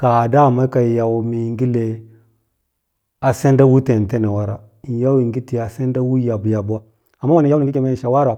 kaah dama yi yau yi ngɚ le a senda u tentena wa ra yin yau yi ngɚ te a senda a yab yab’wara amma wa nɚn yau nɚ ngɚ kemei shawara u